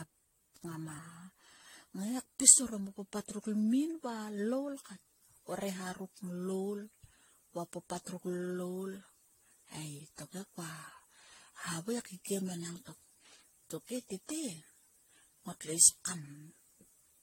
ngama ngai kpis orom o papat ruk lmin va loul kat o reha ruk loul va o papat ruk loul ei tokhe kuma havai keikem enangtok. Tokhe tete ngotlo is kam